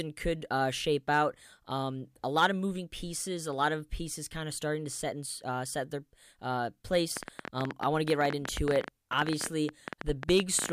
could uh, shape out. Um, a lot of moving pieces, a lot of pieces kind of starting to set, in, uh, set their uh, place. Um, I want to get right into it. Obviously, the big